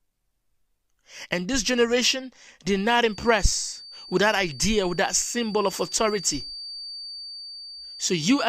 And this generation did not impress with that idea, with that symbol of authority. So you